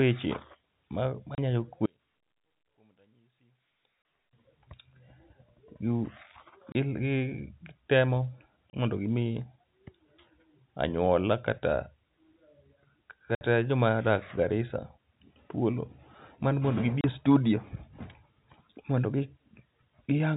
weche ma nyayo kwe, kuom ranyisi gi temo mondo gimi anyuola kata joma odak Garissa thuolo mar mondo gibi e studio mondo giyang